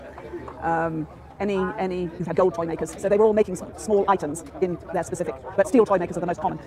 um, any, any, you'd had gold toy makers. So they were all making sm small items in their specific, but steel toy makers are the most common.